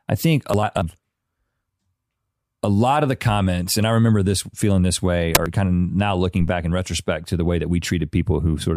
I think a of a lot of the comments, and I remember this feeling this way, kind of now looking back in retrospect to the way that we treated people who sort